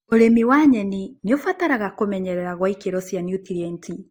ũrĩmi wa nyeni nĩ ũbataraga kũmenyerera gwa ikĩro cia nutrienti.